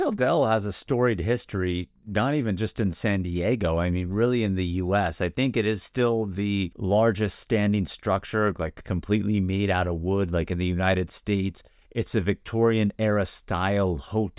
Del has a storied history, not even just in San Diego. I mean, really in the U.S. I think it is still the largest standing structure, like completely made out of wood, like in the United States. It's a Victorian era style